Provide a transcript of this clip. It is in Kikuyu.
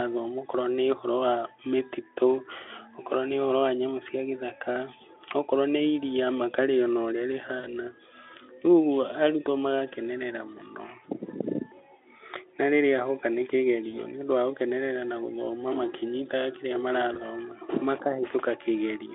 marathoma. Akorwo nĩ ũhoro wa mĩtitũ, akorwo nĩ ũhoro wa nyamũ cia gĩthaka, akorwo nĩ iriya makarĩona ũrĩa rĩhana, rĩu ũguo arutwo magakenerera mũno, na rĩrĩa hoka nĩ kĩgerio nĩũndũ wa gũkenerera na gũthoma kĩrĩa marathoma makahĩtũka kĩgerio.